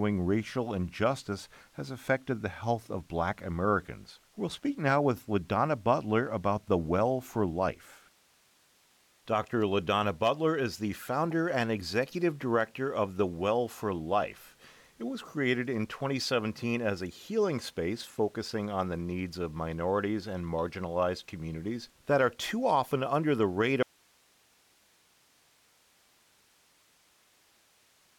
racial injustice has affected the health of black Americans. We'll speak now with LaDonna Butler about the Well for Life. Dr. LaDonna Butler is the founder and executive director of the Well for Life. It was created in 2017 as a healing space focusing on the needs of minorities and marginalized communities that are too often under the radar much